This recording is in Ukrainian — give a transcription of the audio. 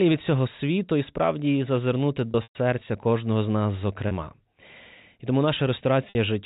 від цього світу і справді зазирнути до серця кожного з нас, зокрема. І тому наша ресторація життя